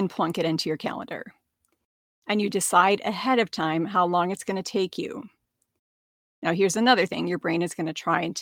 and plunk it into your calendar. And you decide ahead of time how long it's going to take you. Now, here's another thing your brain is going to try and